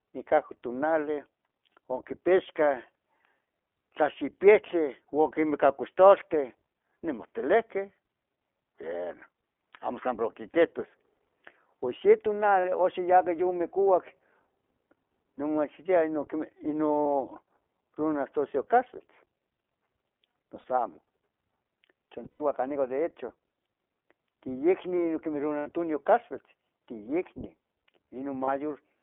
nicahju tunali oquipixqueh tlaxipihtli oquimicacoxtoltih nimotelehqueh, bueno amo san prohqui quihtos. pos xe tunali oxiyahca yume cuac, nomomactiah ino quemeh ino Ronastrocio Caxvitz, noso amo chantiua can nican derecho tiyicni quemeh don Antonio Caxvitz, tiyicni inon mayor